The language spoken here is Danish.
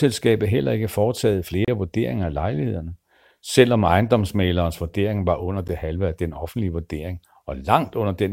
boligselskabet heller ikke foretaget flere vurderinger af lejlighederne, selvom ejendomsmalerens vurdering var under det halve af den offentlige vurdering, og langt under den